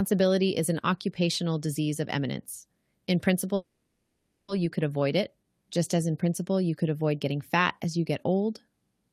Responsibility is an occupational disease of eminence. In principle, you could avoid it, just as in principle, you could avoid getting fat as you get old,